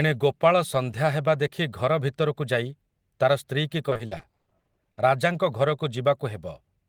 ଏଣେ ଗୋପାଳ ସଂନ୍ଧ୍ୟା ହେବା ଦେଖି ଘର ଭିତରକୁ ଯାଇ ତା'ର ସ୍ତ୍ରୀକି କହିଲା, ରାଜାଙ୍କ ଘରକୁ ଯିବାକୁ ହେବ,